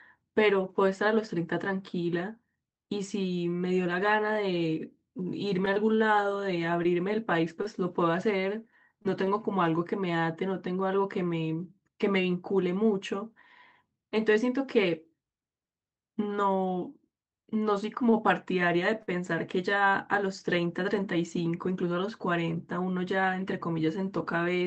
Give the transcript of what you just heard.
pero puedo estar a los treinta tranquila y si me dio la gana de irme a algún lado, de abrirme el país, pues lo puedo hacer. No tengo como algo que me ate, no tengo algo que me, que me vincule mucho. Entonces siento que no, no soy como partidaria de pensar que ya a los treinta treinta y cinco incluso a los cuarenta uno ya, entre comillas, sentó cabeza